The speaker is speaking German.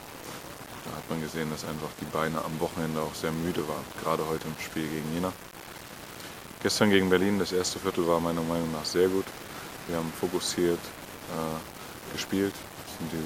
da hat man gesehen, dass einfach die Beine am Wochenende auch sehr müde waren, gerade heute im Spiel gegen Jena. Gestern gegen Berlin, das erste Viertel war meiner Meinung nach sehr gut. Wir haben fokussiert äh, gespielt, sind die